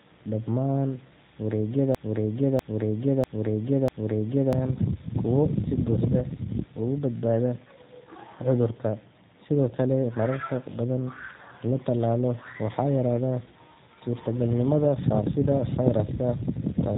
dhammaan wareegyada noqonayaan kuwo si buuxda uga badbaada cudurka. Sidoo kale, marka dad badan la tallaalo, waxaa yaraada suurtogalnimada faafidda fayraska,